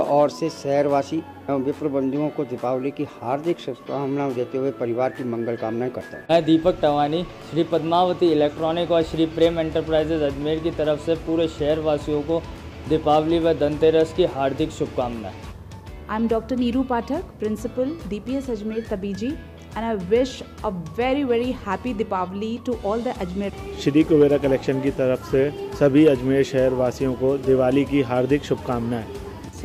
ओर से शहरवासी एवं विप्र बंधुओं को दीपावली की हार्दिक शुभकामनाएं देते हुए परिवार की मंगल कामनाएं करता हूं। मैं दीपक टवानी श्री पद्मावती इलेक्ट्रॉनिक और श्री प्रेम एंटरप्राइजेज अजमेर की तरफ से पूरे शहरवासियों को दीपावली व धनतेरस की हार्दिक शुभकामनाएं I am doctor Neeru Pathak principal D P S Ajmer Tabiji and I wish a very very happy Deepawali to all the Ajmer Shri Kubera collection की तरफ से सभी अजमेर शहर वासियों को दिवाली की हार्दिक शुभकामनाएं